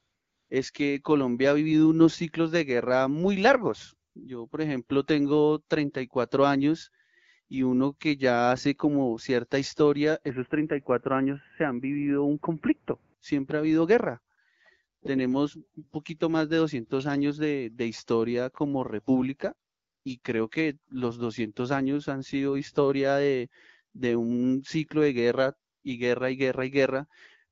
es que Colombia ha vivido unos ciclos de guerra muy largos. Yo, por ejemplo, tengo 34 años y uno que ya hace como cierta historia, esos 34 años se han vivido un conflicto, siempre ha habido guerra. Tenemos un poquito más de 200 años de, de historia como república y creo que los 200 años han sido historia de, de un ciclo de guerra y guerra y guerra y guerra